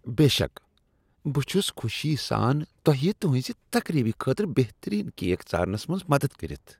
بے شک! بہٕ چھس خوشی سان تۄہہ تُہنزِ تقریبہ خٲطرٕ بہترین کیک ژارنس منٛز مدد کٔرتھ۔